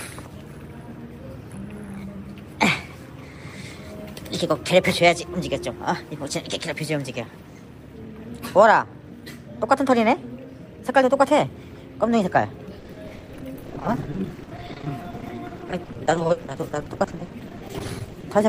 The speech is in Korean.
움직이고 괴롭혀줘야지 움직였죠 아, 이모친 이렇게 괴롭혀줘야 움직여 오라 똑같은 털이네 색깔도 똑같아 검둥이 색깔 어? 나도 나도 나도 똑같은데 털